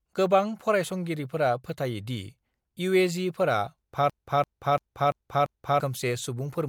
गोबां फरायसंगिरिफोरा फोथायो दि इउएझीफोरा रोखोमसे सुबुंफोरमोन।